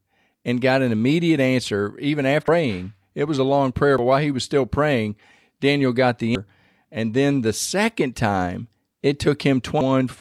and got an immediate answer even after praying it was a long prayer, while he was still praying, Daniel got the And then the second time, it took him 21